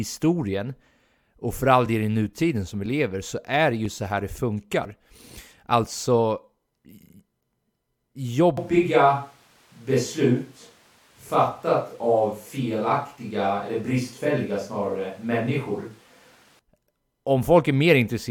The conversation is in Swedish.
historien och för all del i nutiden som vi lever så är det ju så här det funkar. Alltså jobbiga beslut fattat av felaktiga eller bristfälliga snarare människor. Om folk är mer intresserade